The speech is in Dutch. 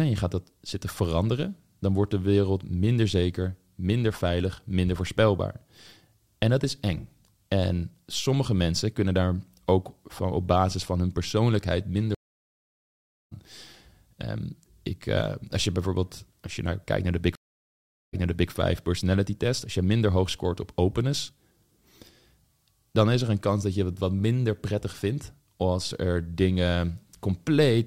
en je gaat dat zitten veranderen, dan wordt de wereld minder zeker, minder veilig, minder voorspelbaar. En dat is eng. En sommige mensen kunnen daar ook van, op basis van hun persoonlijkheid minder Ehm, ik, eh, als je bijvoorbeeld, als je naar, kijkt naar de Big Five Personality Test, als je minder hoog scoort op openness, dan is er een kans dat je het wat minder prettig vindt als er dingen compleet